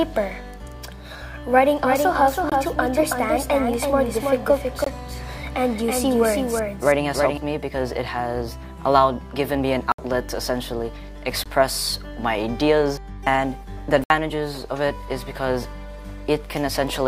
paper. Writing also helps me to understand and use more difficult and juicy words. Writing has helped me because it has allowed, given me an outlet to essentially express my ideas. And the advantages of it is because it can essentially